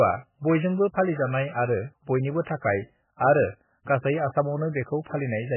बयजोंबो फालिजानाय आरो बयनिबो थाखाय आरो गासै आसामआवनो बेखौ फालिनाय